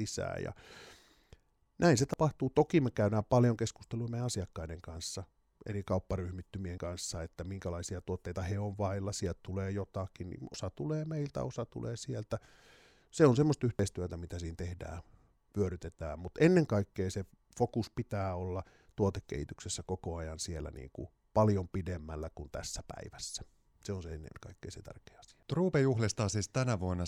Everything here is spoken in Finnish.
lisää, ja näin se tapahtuu. Toki me käydään paljon keskustelua meidän asiakkaiden kanssa, eri kaupparyhmittymien kanssa, että minkälaisia tuotteita he on vailla, sieltä tulee jotakin, niin osa tulee meiltä, osa tulee sieltä. Se on semmoista yhteistyötä, mitä siinä tehdään, pyöritetään, mutta ennen kaikkea se fokus pitää olla tuotekehityksessä koko ajan siellä niin kuin paljon pidemmällä kuin tässä päivässä. Se on se ennen kaikkea se tärkeä asia. Truube juhlistaa siis tänä vuonna